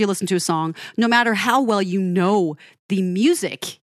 you listen to a song, no matter how well you know the music